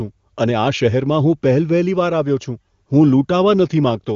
છું અને આ શહેરમાં હું પહેલવહેલી વાર આવ્યો છું. હું લૂંટાવા નથી માંગતો.